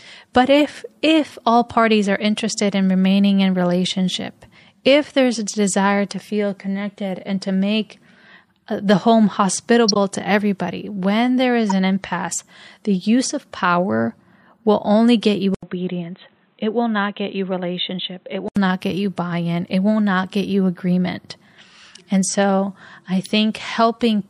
But if if all parties are interested in remaining in relationship, if there's a desire to feel connected and to make uh, the home hospitable to everybody, when there is an impasse, the use of power will only get you obedience. It will not get you relationship. It will not get you buy in. It will not get you agreement. And so I think helping